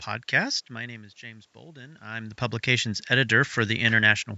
podcast. My name is James Boldin. I'm the publications editor for the International